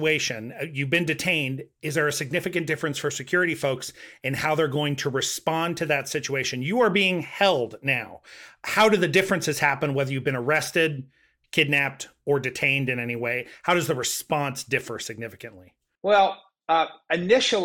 situation? Uh, you've been detained. Is there a significant difference for security folks in how they're going to respond to that situation? You are being held now. How do the differences happen whether you've been arrested, kidnapped, or detained in any way? How does the response differ significantly? Well, uh, initially,